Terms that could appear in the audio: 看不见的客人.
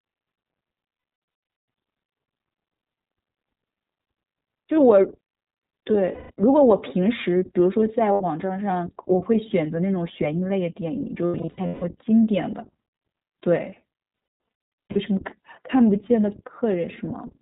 就是我对，如果我平时比如说在网站上，我会选择那种悬疑类的电影，就以前那种经典的，对，有什么看看不见的客人是吗？